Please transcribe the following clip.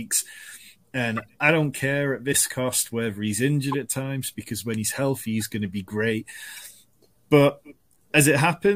weeks. And I don't care at this cost whether he's injured at times because when he's healthy, he's going to be great. But as it happens,